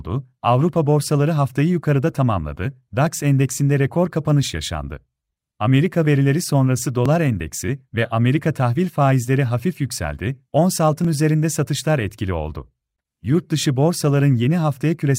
oldu, Avrupa borsaları haftayı yukarıda tamamladı, DAX endeksinde rekor kapanış yaşandı. Amerika verileri sonrası dolar endeksi ve Amerika tahvil faizleri hafif yükseldi, ons altın üzerinde satışlar etkili oldu. Yurt dışı borsaların yeni haftaya küresel